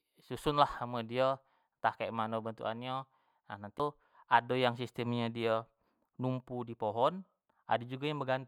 sususnlah samo dio entah kek mano bentuk an nyo, nah nanti tu ado yang sistim nyo numpu di pohon ado jugo yang begantung